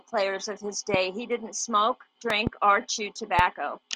ballplayers of his day, he didn't smoke, drink or chew tobacco.